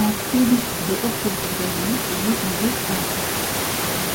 Elite de hockey sur gazon se joue en deux phases.